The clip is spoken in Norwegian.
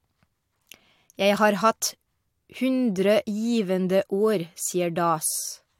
- Jeg har hatt 100 givende år , sier Das.